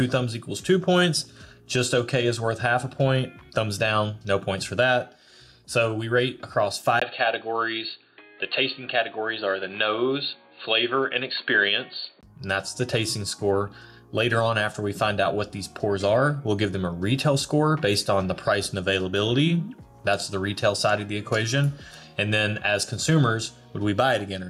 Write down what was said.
two thumbs equals two points. Just okay is worth half a point. Thumbs down, no points for that. So we rate across five categories. The tasting categories are the nose, flavor, and experience. And that's the tasting score. Later on, after we find out what these pours are, we'll give them a retail score based on the price and availability. That's the retail side of the equation. And then as consumers, would we buy it again or